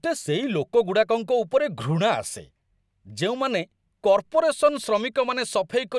ସେଇ ଲୋକଗୁଡ଼ାକଙ୍କ ଉପରେ ଘୃଣା ଆସେ, ଯେଉଁମାନେ, କର୍ପୋରେସନ୍ ଶ୍ରମିକମାନେ ସଫେଇ